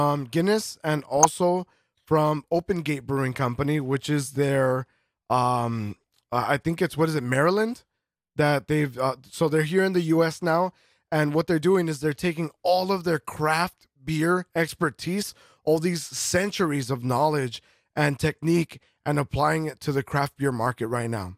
from Guinness and also from Open Gate Brewing Company, which is their, um, uh, I think it's what is it, Maryland, that they've. Uh, so they're here in the U.S. now, and what they're doing is they're taking all of their craft beer expertise, all these centuries of knowledge and technique, and applying it to the craft beer market right now.